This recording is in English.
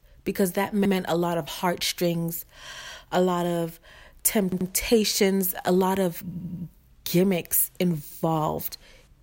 because that meant a lot of heartstrings, a lot of temptations, a lot of gimmicks involved